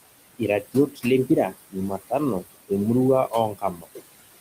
Iratiot lempira jumatano te murua oonkama;